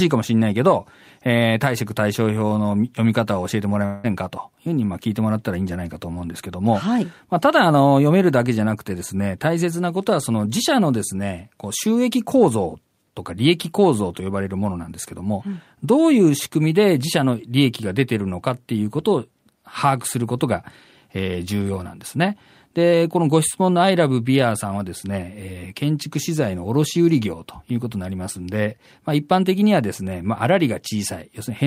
しいかもしれないけど、えー、貸借対照表の読み方を教えてもらんかというふうにま聞いてもらったらいいんじゃないかと思うんですけども、はい、まあ、ただあの読めるだけじゃなくてですね大切なことはその自社のですねこう収益構造とか利益構造と呼ばれるものなんですけども、うん、どういう仕組みで自社の利益が出てるのかっていうことを把握することが、えー、重要なんですね。でこのご質問の「アイラブビアー」さんはですね、えー、建築資材の卸売業ということになりますんで、まあ、一般的にはですね、まあ、あらりが小さい要するに変